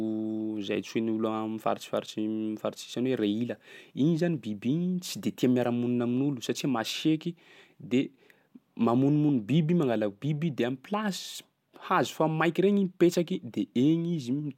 zay antsoin'olo am'faritsy faritsy faritsy sasany hoe reila, igny zany biby igny tsy de tia miara-monina amin'olo satria masieky, de mamonomono biby, magnala biby de am'plasy s- hazo fa maiky regny i mipetraky, de egny izy